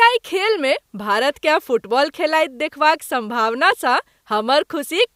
खेलमे भारतकेँ फुटबॉल खेलाइत देखबाक सम्भावनासँ हमर खुसीक